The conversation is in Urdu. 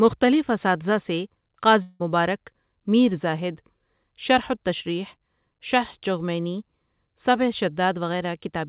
مختلف اساتذہ سے قاضی مبارک، میر زاہد، شرح التشریح، شرح چغمینی، سبع شداد وغیرہ کتابیں